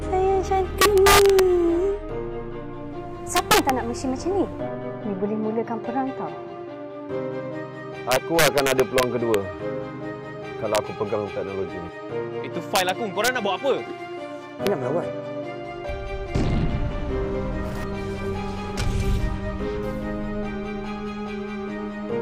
Saya cantiknya. Siapa yang tak nak mesin macam ni? Ni boleh mulakan perang tau. Aku akan ada peluang kedua. Kalau aku pegang teknologi ni. Itu fail aku. Kau nak buat apa? Kau nak melawan?